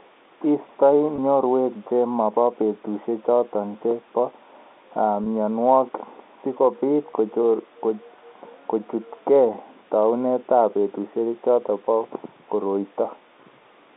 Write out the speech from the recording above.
iistoe nyorwek che ma ba petusyechoto che po myanwogik, si kobiit kochuutegei taunetap peetuusyegap koroito.